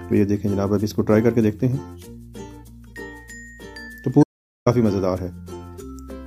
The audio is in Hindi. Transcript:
पे ये देखें जनाब अब इसको ट्राई करके देखते हैं तो पूरी काफ़ी मज़ेदार है